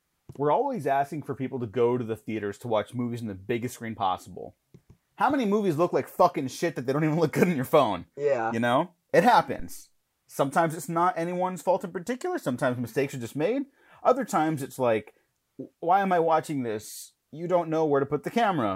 We're always asking for people to go to the theaters to watch movies on the biggest screen possible. How many movies look like fucking shit that they don't even look good on your phone? Yeah. You know? It happens. Sometimes it's not anyone's fault in particular. Sometimes mistakes are just made. Other times it's like, why am I watching this? You don't know where to put the camera.